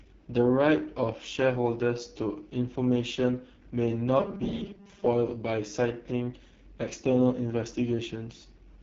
the right of shareholders to information may not be foiled by citing external investigations